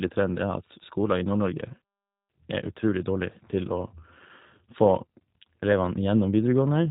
trend er at s skoler i Nord-Norge er utrulig dårlig til å få elevene igjennom videregående.